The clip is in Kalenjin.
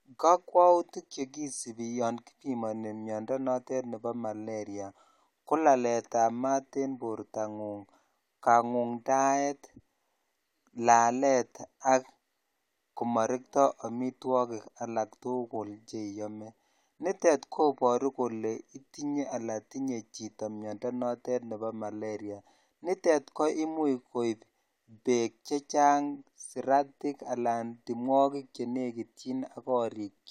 Kokwoutik chekisibi yoon kipimoni miondo notet nebo malaria ko laletab maat en bortang'ung, kangundaet, laleet ak komorekto amitwokik alak tukul cheome, nitet koboru itinye alaan tinye chito miondo notet nebo malaria, nitet ko imuch koib beek chechang, siratik alaan timwokik chenekityin ak korikyok,